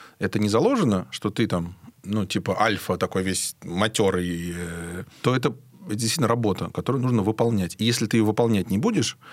это не заложено, что ты там, ну, типа альфа такой весь матерый, э, то это действительно работа, которую нужно выполнять. И если ты ее выполнять не будешь,